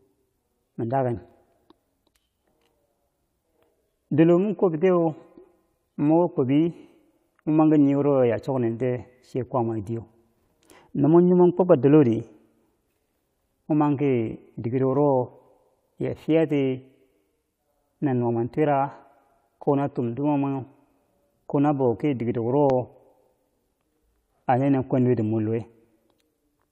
mi da ken dilo mi kwabtiye mi kwobi mi man ki niwo ya choknentiye sai kwaama diyeu no mo nyimon kwibka dilodi mo man ki dikero wuro ya fiyati na nuwa mwen twira ko na tum dume mweu kona bou ki diker wuro ane nen kwenduweti mor luwe